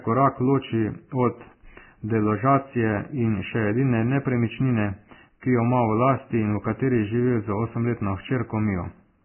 korak loči od deložacije iz še edine nepremičnine, ki jo ima v lasti in v kateri živi z osemletno hčerko Mijo.